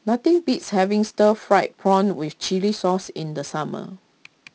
nothing beats having Stir Fried Prawn with Chili Sauce in the summer